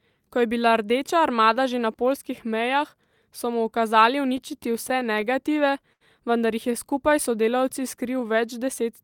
Ko je bila Rdeča armada že na poljskih mejah, so mu ukazali uničiti vse negative, vendar jih je skupaj s sodelavci skril več deset